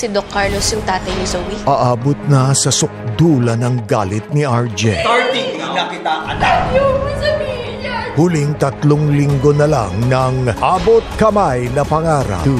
Doc Carlos yung tatay ni Zoe? Aabot na sa sukdula ng galit ni RJ. Starting na kita, anak! Huling tatlong linggo na lang ng Abot Kamay na Pangarap,